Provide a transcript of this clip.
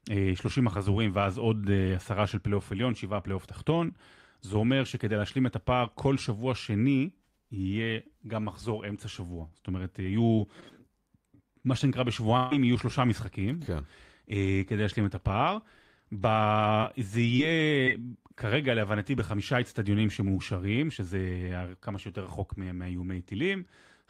30 אה, מחזורים ואז עוד 10 אה, של פלייאוף עליון, 7 פלייאוף תחתון. זה אומר שכדי להשלים את הפער, כל שבוע שני יהיה גם מחזור אמצע שבוע. זאת אומרת, יהיו, מה שנקרא בשבועיים, יהיו שלושה משחקים, כן. כדי להשלים את הפער. זה יהיה כרגע להבנתי בחמישה אצטדיונים שמאושרים, שזה כמה שיותר רחוק מאיומי טילים,